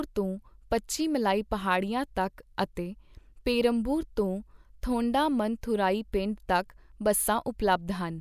ਤੋਂ ਪਚੀਮਲਾਈ ਪਹਾੜੀਆਂ ਤੱਕ ਅਤੇ ਪੇਰੰਬਲੂਰ ਤੋਂ ਥੋਂਡਾਮਨਥੁਰਾਈ ਪਿੰਡ ਤੱਕ ਬੱਸਾਂ ਉਪਲੱਬਧ ਹਨ।